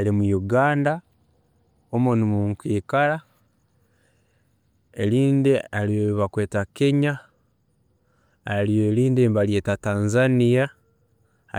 harimu Uganda, omu nimwo nkiikara, erindi hariyo eribakweeta Kenya, erindi nibaryeta Tanzania,